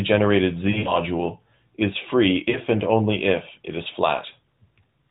generated "Z"-module is free if and only if it is flat.